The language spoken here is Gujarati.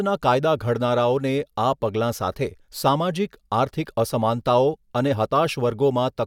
કાયદા ઘડનારાઓને આ પગલાં સાથે સામાજિક આર્થિક અસમાનતાઓ અને હતાશ વર્ગોમાં